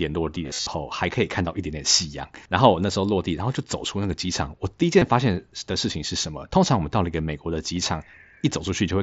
点落地的时候，还可以看到一点点夕阳。然后我那时候落地，然后就走出那个机场，我第一件发现的事情是什么？通常我们到了一个美国的机场，一走出去就会